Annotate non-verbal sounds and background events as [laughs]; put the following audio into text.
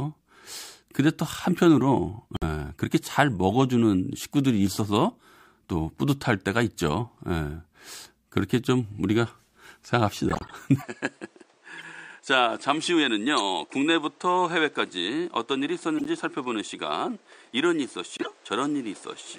근데 또 한편으로 예, 그렇게 잘 먹어주는 식구들이 있어서 또 뿌듯할 때가 있죠. 예. 그렇게 좀 우리가 생각합시다. [laughs] 네. 자, 잠시 후에는요, 국내부터 해외까지 어떤 일이 있었는지 살펴보는 시간. 이런 일이 있었시 저런 일이 있었시